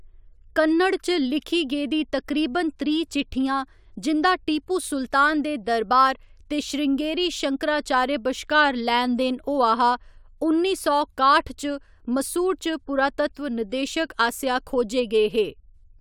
कन्नड़ च लिखी गेदी तकरीबन त्रीह्‌ चिट्ठियां, जिं'दा टीपू सुल्तान दे दरबार ते श्रृंगेरी शंकाराचार्य बश्कार लैन देन होआ हा, उन्नी सौ काट्ठ च मैसूर च पुरातत्व निदेशक आसेआ खोजे गे हे।